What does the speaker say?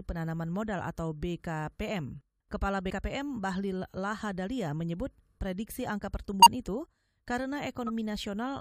Penanaman Modal atau BKPM. Kepala BKPM Bahlil Lahadalia menyebut prediksi angka pertumbuhan itu karena ekonomi nasional